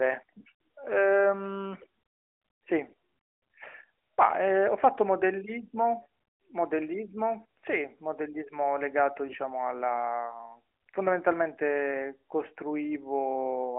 Ehm, sì, ma eh, ho fatto modellismo, modellismo, sì, modellismo legato, diciamo, alla... Fondamentalmente costruivo